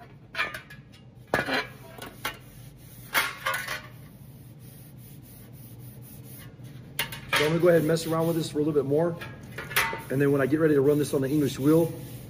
I'm gonna go ahead and mess around with this for a little bit more. And then when I get ready to run this on the English wheel,